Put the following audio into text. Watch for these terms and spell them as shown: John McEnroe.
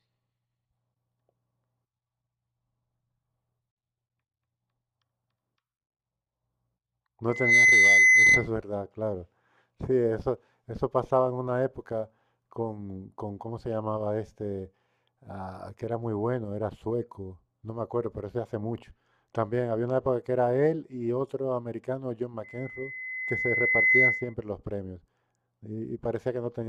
No tenían rival, eso es verdad, claro. Sí, eso, eso pasaba en una época con, con ¿cómo se llamaba este? Ah, que era muy bueno, era sueco, no me acuerdo, pero ese hace mucho. También había una época que era él y otro americano, John McEnroe, que se repartían siempre los premios y, y parecía que no tenían